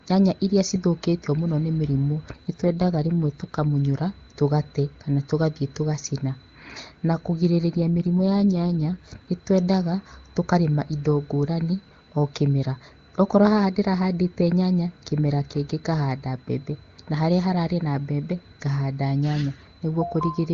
nyanya iria cithũkĩtio mũno nĩ mĩrimũ nĩtwendaga rĩmwe rũkamunyũra tũgate kana tũgathiĩ tũgacina. Na kũgirĩrĩria mĩrimũ ya nyanya nĩtwendaga tũkarĩma indo ngũrani o kĩmera. Okorwo haha ndĩrahandĩte nyanya kĩmera kĩngĩ ngahanda mbembe na harĩa hararĩ na mbembe ngahanda nyanya nĩguo kũrigĩrĩria